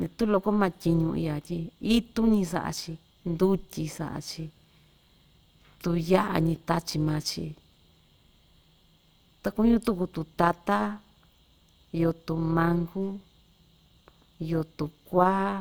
ñatuu loko ma tyiñu iya tyi itu‑ñi sa'a‑chi ndutyi sa'a‑chi tuya'a‑ñi tachi maa‑chi ta kuñu tuku tu tata iyo tumanku iyo tukuà